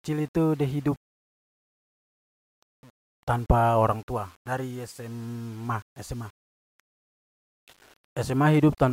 kecil itu dia hidup tanpa orang tua dari sma- sma. Sma hidup